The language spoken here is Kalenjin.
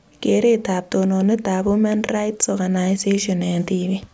Kereetab tononetab women rights organisation eng tibiik